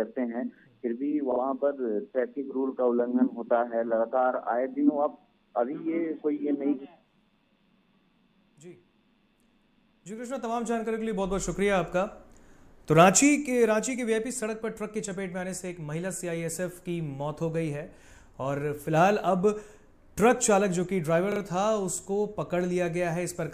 गुजरते हैं फिर भी वहाँ पर ट्रैफिक रूल का उल्लंघन होता है लगातार आए दिनों अब अभी ये कोई ये नहीं जी कृष्णा तमाम जानकारी के लिए बहुत बहुत शुक्रिया आपका तो रांची के रांची के वीआईपी सड़क पर ट्रक की चपेट में आने से एक महिला सीआईएसएफ की मौत हो गई है और फिलहाल अब ट्रक चालक जो कि ड्राइवर था उसको पकड़ लिया गया है इस पर